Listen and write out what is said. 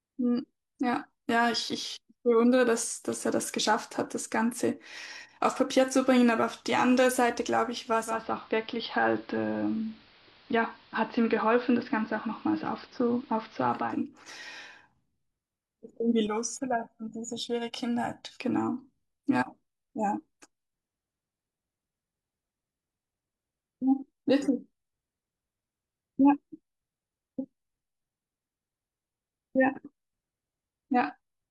Hm, ja, ja, ich, ich bewundere, dass, dass er das geschafft hat, das Ganze auf Papier zu bringen. Aber auf die andere Seite, glaube ich, war es auch wirklich halt, ähm, ja, hat es ihm geholfen, das Ganze auch nochmals aufzu, aufzuarbeiten. irgendwie loszulassen, diese schwere Kindheit, genau. Ja, ja, ja, wirklich. Ja, ja, ja,